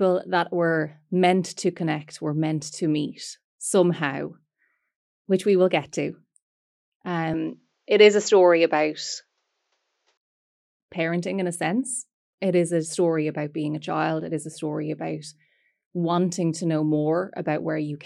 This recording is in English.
that were meant to connect, were meant to meet somehow, which we will get to. Um, it is a story about parenting in a sense. It is a story about being a child. It is a story about wanting to know more about where you